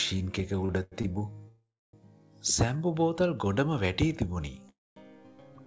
වොෂීන් කෙක උඩ තිබූ සැම්බු බෝතල් ගොඩම වැටී තිබුණි.